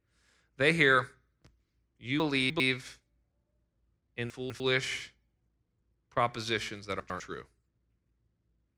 they hear, you believe in foolish propositions that aren't true.